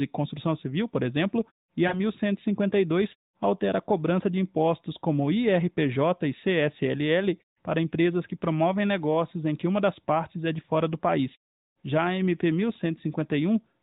e construção civil, por exemplo, e 1152 altera a cobrança de impostos como IRPJ e CSLL para empresas que promovem negócios em que uma das partes é de fora do país. Já a MP 1151